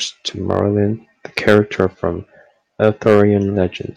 to Merlin, the character from Arthurian legends.